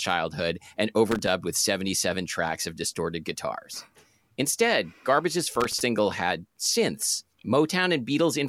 childhood, and overdubbed with 77 tracks of distorted guitars. Instead, Garbage's first single had synths, Motown and Beatles